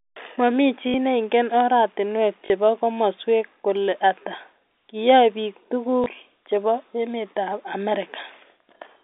Mami chi neingen oratinwek chebo komoswek kole hata, kiyoe biik tugul chebo emetab Amerika